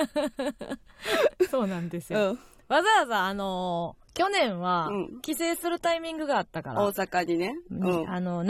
そうなんですよ、うん、わざわざあのー、去年は帰省するタイミングがあったから、大阪にね、うん、あの